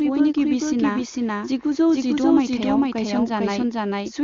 बयनिख्रुयबो गिबिसिना जिगुजौ जिद' मायथाइयाव गायसनजानाय